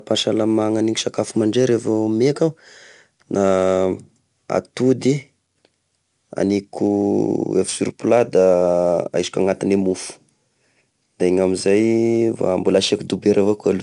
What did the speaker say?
pahasalama aniko sakafo mandray rehefa meky aho! Da atody aniko œuf sur plat da aisiko agnatiny e mofo, da iny amzay da mbola asiako dibera avakoa aloa